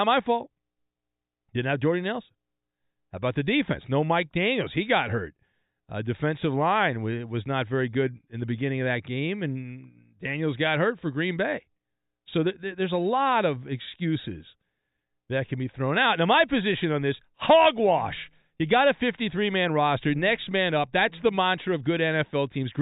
my fault. Didn't have Jordy Nelson. How about the defense? No Mike Daniels. He got hurt. Uh, defensive line was not very good in the beginning of that game, and Daniels got hurt for Green Bay. So th- th- there's a lot of excuses that can be thrown out. Now, my position on this hogwash. You got a 53 man roster, next man up. That's the mantra of good NFL teams.